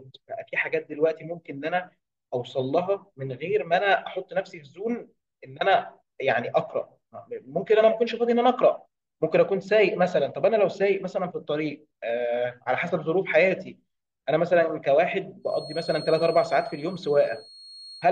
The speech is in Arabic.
بقى في حاجات دلوقتي ممكن ان انا اوصل لها من غير ما انا احط نفسي في زون ان انا يعني اقرا ممكن انا ما اكونش فاضي ان انا اقرا ممكن اكون سايق مثلا طب انا لو سايق مثلا في الطريق آه على حسب ظروف حياتي انا مثلا كواحد بقضي مثلا 3 4 ساعات في اليوم سواقه هل